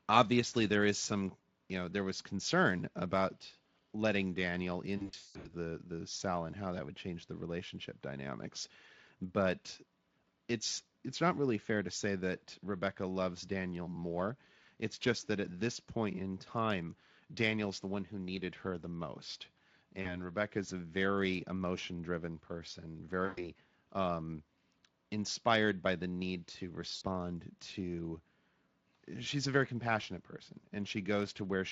obviously, there is some you know there was concern about letting Daniel into the the cell and how that would change the relationship dynamics. But it's it's not really fair to say that Rebecca loves Daniel more. It's just that at this point in time, Daniel's the one who needed her the most. And Rebecca's a very emotion driven person, very um, inspired by the need to respond to. She's a very compassionate person, and she goes to where